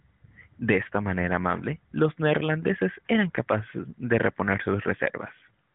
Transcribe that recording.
De esta manera amable los neerlandeses eran capaces de reponer sus reservas.